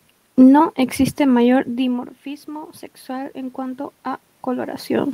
No existe mayor dimorfismo sexual en cuanto a coloración.